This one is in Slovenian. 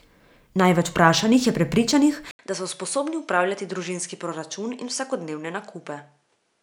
Največ vprašanih je prepričanih, da so sposobni upravljati družinski proračun in vsakodnevne nakupe.